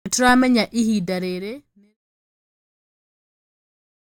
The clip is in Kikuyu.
"Nituramenyaga ihinda riri ni rigukorwo riritu", Akauga